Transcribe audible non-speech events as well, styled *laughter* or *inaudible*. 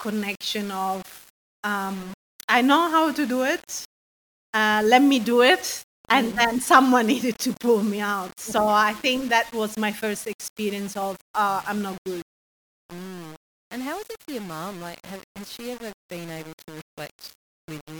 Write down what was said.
connection of um, i know how to do it uh, let me do it and mm-hmm. then someone *laughs* needed to pull me out so *laughs* i think that was my first experience of uh, i'm not good mm. and was it for your mom like have, has she ever been able to reflect with